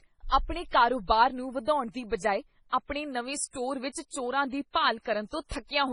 ਆਪਣੇ ਕਾਰੋਬਾਰ ਨੂੰ ਵਧਾਉਣ ਦੀ ਬਜਾਏ ਆਪਣੇ ਨਵੇਂ ਸਟੋਰ ਵਿੱਚ ਚੋਰਾਂ ਦੀ ਭਾਲ ਕਰਨ ਤੋਂ ਥੱਕਿਆ